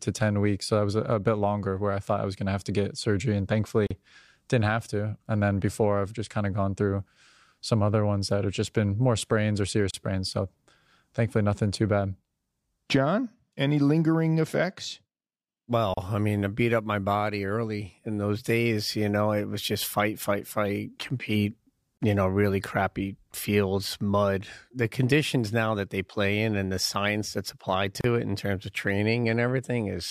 to 10 weeks. So I was a, a bit longer where I thought I was going to have to get surgery. And thankfully, didn't have to. And then before, I've just kind of gone through some other ones that have just been more sprains or serious sprains. So thankfully, nothing too bad. John, any lingering effects? well, I mean, I beat up my body early in those days. You know, it was just fight, fight, fight, compete, you know, really crappy fields, mud. The conditions now that they play in and the science that's applied to it in terms of training and everything is